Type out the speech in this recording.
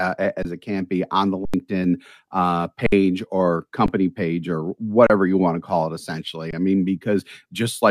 uh, as it can be on the LinkedIn uh, page or company page or whatever you want to call it. Essentially, I mean, because just like